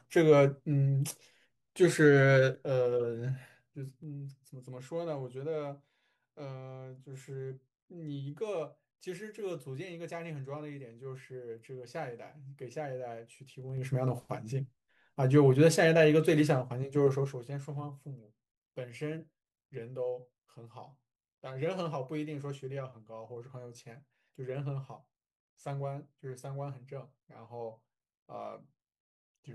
这个，嗯，就是呃，就嗯，怎么怎么说呢？我觉得，呃，就是你一个，其实这个组建一个家庭很重要的一点就是这个下一代，给下一代去提供一个什么样的环境啊？就我觉得下一代一个最理想的环境就是说，首先双方父母本身人都很好，啊，人很好不一定说学历要很高或者是很有钱，就人很好。三观就是三观很正，然后呃，就